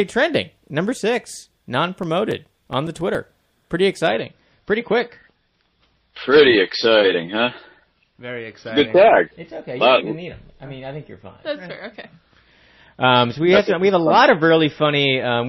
trending number six, non promoted on the Twitter. Pretty exciting. Pretty quick. Pretty exciting, huh? Very exciting. Good tag. It's okay. You don't even need them. I mean, I think you're fine. That's fair. Okay. Um, so we have some, we have a lot of really funny um,